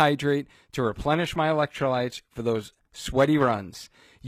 hydrate to replenish my electrolytes for those sweaty runs.